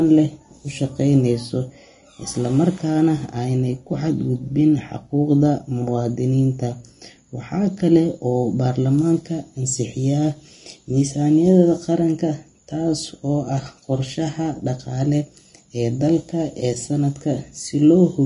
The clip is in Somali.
leh u shaqeynayso, isla markaana aanay ku xadgudbin xuquuqda muwaadiniinta. Waxaa kale oo uu baarlamaanka ansixiyaa miisaaniyadda qaranka, taas oo ah qorshaha dhaqaale ee dalka ee sanadka, si loo